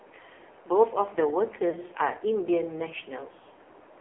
both of the workers are Indian nationals